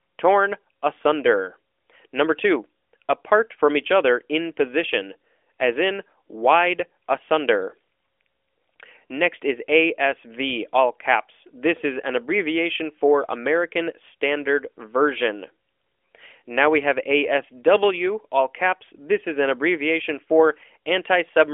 torn asunder. Number two, apart from each other in position, as in wide asunder. Next is ASV, all caps. This is an abbreviation for American Standard Version. Now we have ASW, all caps. This is an abbreviation for anti submarine